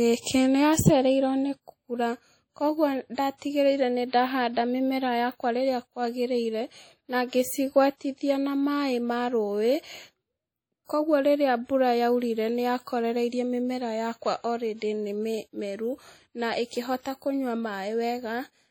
gĩkĩ nĩ yacereirwo nĩ kuura. Kogwo ndatigĩrĩire nĩ ndahanda mĩmera yakwa rĩrĩa kwagĩrĩire, na ngĩcigwatithia na maaĩ ma rũũĩ, kogwo rĩrĩa mbura yaurire nĩ yakorereirie mĩmera yakwa already nĩ mĩmeru, na ĩkĩhota kũnyua maaĩ wega,